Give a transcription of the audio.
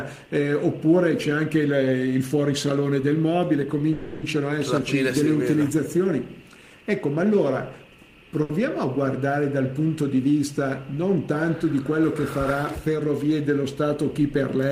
eh, oppure c'è anche il, eh, il fuorisalone del mobile, cominciano a esserci delle utilizzazioni. Ecco, ma allora proviamo a guardare dal punto di vista non tanto di quello che farà Ferrovie dello Stato chi per